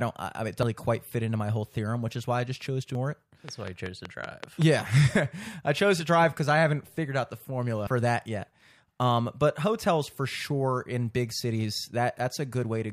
don't, I, it doesn't really quite fit into my whole theorem, which is why I just chose to ignore it. That's why you chose to drive. Yeah. I chose to drive because I haven't figured out the formula for that yet. Um, but hotels for sure in big cities, that that's a good way to